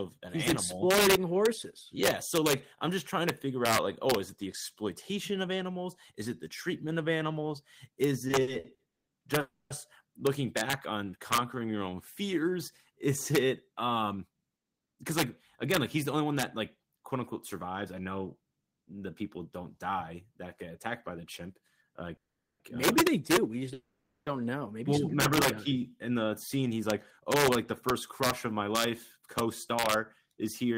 of an he's animal. exploiting horses. Yeah. So like I'm just trying to figure out like, oh, is it the exploitation of animals? Is it the treatment of animals? Is it just looking back on conquering your own fears? Is it um because like again, like he's the only one that like quote unquote survives. I know the people don't die that get attacked by the chimp. Like uh, maybe uh, they do. We just don't know. Maybe well, remember like he it. in the scene he's like, "Oh, like the first crush of my life, co-star is here."